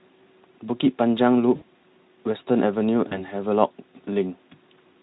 Bukit Panjang Loop Western Avenue and Havelock LINK